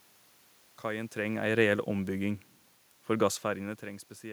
Kaien treng ei reell ombygging, for gassferjene treng spesielle